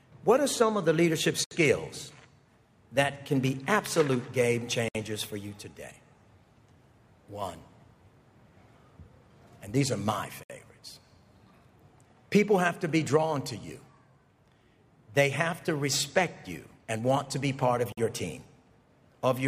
What are some of the leadership skills that can be absolute game changers for you today? one. And these are my favorites. People have to be drawn to you, they have to respect you and want to be part of your team, of your